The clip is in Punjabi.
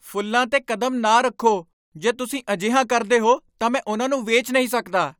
ਫ਼ੁੱਲਾਂ 'ਤੇ ਕਦਮ ਨਾ ਰੱਖੋ! ਜੇ ਤੁਸੀਂ ਅਜਿਹਾ ਕਰਦੇ ਹੋ ਤਾਂ ਮੈਂ ਉਨ੍ਹਾਂ ਨੂੰ ਵੇਚ ਨਹੀਂ ਸਕਦਾ!